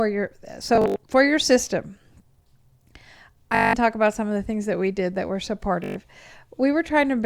your so for your system. I talk about some of the things that we did that were supportive. We were trying to